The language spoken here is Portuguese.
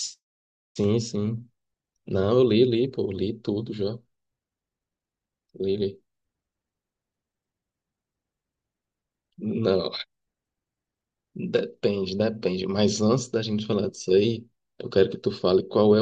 Sim, sim. Não, eu li, li, pô, li tudo já. Li, li. Não, depende, depende. Mas antes da gente falar disso aí, eu quero que tu fale qual é